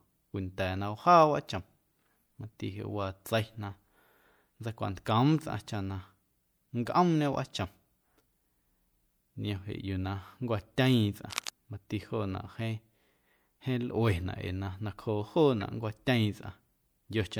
cwinda̱a̱ na wjaa wꞌaachom mati jeꞌ waa tsei na nntseicwantcoom tsꞌaⁿ chaꞌ na nncꞌoomñe wꞌaachom niom jeꞌ yuu na nncwatyeeⁿ tsꞌaⁿ mati joonaꞌ jeeⁿ jeeⁿ lꞌuenaꞌ ee na nacjoo joonaꞌ nncwatyeeⁿ tsꞌaⁿ yocheⁿ